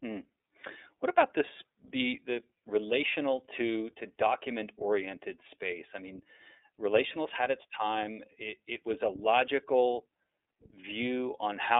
mm. What about this the the relational to to document oriented space? I mean, relationals had its time. It, it, was a logical view on how